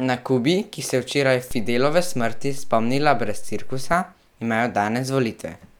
Na Kubi, ki se je včeraj Fidelove smrti spomnila brez cirkusa, imajo danes volitve.